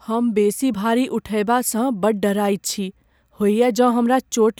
हम बेसी भारी उठयबा सँ बड़ डेराइत छी। होइए जँ हमरा चोट